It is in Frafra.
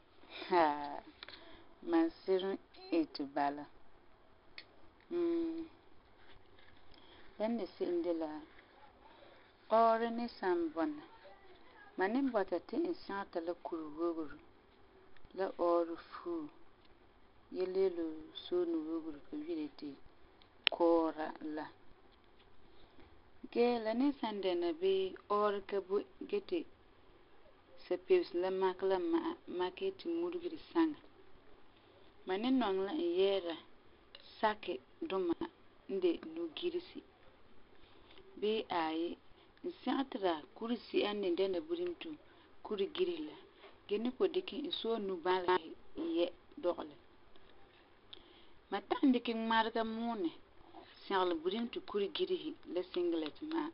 mam sirum iti bala. la n de se'em de la, ɔɔrɔ ni san bɔna mam ni bɔta ti n sɛgeta la kurewogero la ɔɔrɔ fuo yele yele wuu soonuwogero la ti ba wi'ira yeti kɔɔra la. Gee, la ni san dɛna bii ɔɔrɔ ka boi ge ti sapebesum la makɛ la ma'a, makɛ yeti muregere saŋa, mam ni nɔŋɛ la n yɛɛra saki duma n de nugiresi bii aai, n sɛgetera kuresi'a n de budebeto kuregirehi la gee ni ko dikɛ n soonubaalehi yɛ dɔgelɛ. Mam ta'am dikɛ ŋmarega muunɛ sɛgelɛ budibeto kuregirehi la singilɛti ma